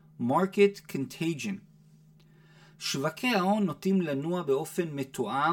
market contagion שווקי ההון נוטים לנוע באופן מתואם,